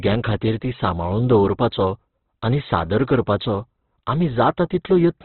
पिळग्यांखातीर तीं सांबाळून दवरपाचो आनी सादर करपाचो आमी जाता तितलो यत्न